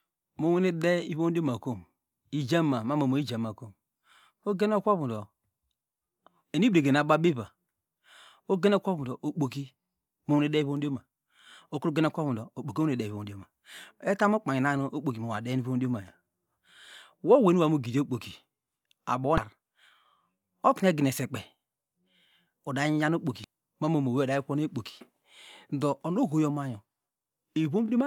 monwane de ivomdioma kom? Ijama mamo ijama kom? Ugen okwovudo enuibregena abo abeva ugenokwovudo okpoki monwane de ivomdioma ukwrugen okwovu do okpoki onwane de ivomdioma etamnu ukpayn nanu okpoki monwane de ivomdioma wo owey nu wo abomugidiya okpoki abowo ikar okunu oginese kpey udanyan okpoki mamomo owey odaikwon okpoki ndo onuohoyo manyo wondioma